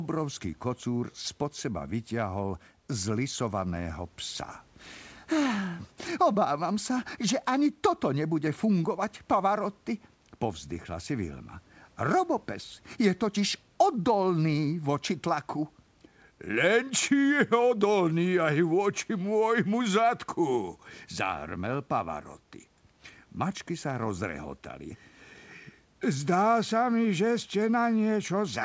obrovský kocúr spod seba vyťahol zlisovaného psa. Obávam sa, že ani toto nebude fungovať, Pavarotti, povzdychla si Vilma. Robopes je totiž odolný voči tlaku. Len či je odolný aj voči môjmu zadku, zahrmel Pavarotti. Mačky sa rozrehotali. Zdá sa mi, že ste na niečo